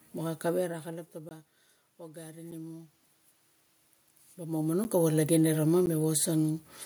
ra xalap taba ogarin imu. Mura monong kawa olagen